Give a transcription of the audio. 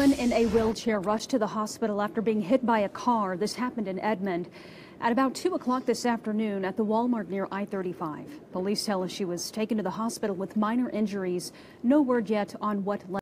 in a wheelchair rushed to the hospital after being hit by a car. This happened in Edmond. At about 2 o'clock this afternoon at the Walmart near I 35, police tell us she was taken to the hospital with minor injuries. No word yet on what led